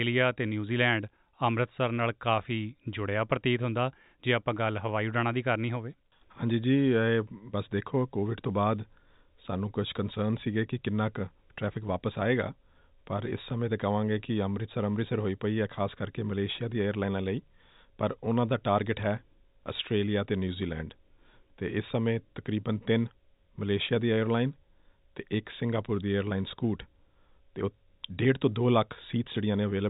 Australia ਤੇ New Zealand Amritsar ਨਾਲ ਕਾਫੀ ਜੁੜਿਆ ਪ੍ਰਤੀਤ ਹੁੰਦਾ ਜੇ ਆਪਾਂ ਗੱਲ ਹਵਾਈ ਉਡਾਣਾਂ ਦੀ ਕਰਨੀ ਹੋਵੇ ਹਾਂਜੀ ਜੀ ਇਹ ਬਸ ਦੇਖੋ ਕੋਵਿਡ ਤੋਂ ਬਾਅਦ ਸਾਨੂੰ ਕੁਝ ਕਨਸਰਨ ਸੀਗੇ ਕਿ ਕਿੰਨਾ ਕੁ ਟ੍ਰੈਫਿਕ ਵਾਪਸ ਆਏਗਾ ਪਰ ਇਸ ਸਮੇਂ ਤੇ ਕਵਾਂਗੇ ਕਿ ਅੰਮ੍ਰਿਤਸਰ ਅੰਮ੍ਰਿਤਸਰ ਹੋਈ ਪਈ ਹੈ ਖਾਸ ਕਰਕੇ ਮਲੇਸ਼ੀਆ ਦੀ 에ਅਰਲਾਈਨਾਂ ਲਈ ਪਰ ਉਹਨਾਂ ਦਾ ਟਾਰਗੇਟ ਹੈ ਆਸਟ੍ਰੇਲੀਆ ਤੇ ਨਿਊਜ਼ੀਲੈਂਡ ਤੇ ਇਸ ਸਮੇਂ ਤਕਰੀਬਨ 3 ਮਲੇਸ਼ੀਆ ਦੀ 에ਅਰਲਾਈਨ ਤੇ ਇੱਕ ਸਿੰਗਾਪੁਰ ਦੀ 에ਅਰਲਾਈਨ ਸਕੂਟ ਤੇ ਉਹ 1.5 ਤੋਂ 2 ਲੱਖ ਸੀਟਸ ਜਿਹੜੀਆਂ ਨੇ ਅਵੇਲੇਬਲ